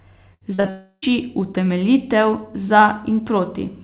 Zapiši utemeljitev za in proti.